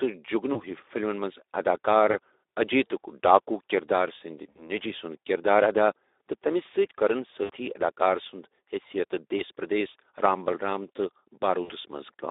تہٕ جگنو ہیو فلمن منٛز اداکار اجیتٕک ڈاکوٗ کردار سٕنٛد نیچی سُنٛد کردار ادا تہٕ تٔمِس سۭتۍ کٔرن سٲتھی اداکار سنٛد حیثیت دیس پردیس، رام بلرام تہٕ بارودس منٛز کٲم۔